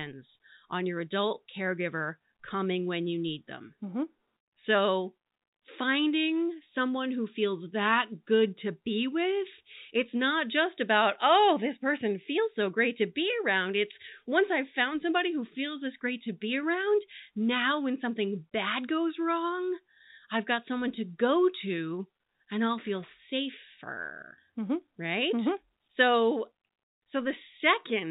on your adult caregiver coming when you need them. Mm-hmm. So finding someone who feels that good to be with, it's not just about, oh, this person feels so great to be around. It's once I've found somebody who feels this great to be around, now when something bad goes wrong, I've got someone to go to and I'll feel safer. Mm-hmm. Right? Mm-hmm. So, so the second